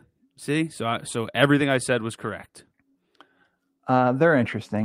See, so I, so everything I said was correct. Uh, they're interesting.